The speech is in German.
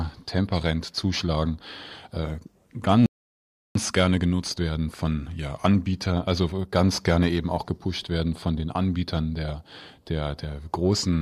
temperent zuschlagen, äh, ganz gerne genutzt werden von ja, Anbieter, also ganz gerne eben auch gepusht werden von den Anbietern der, der, der großen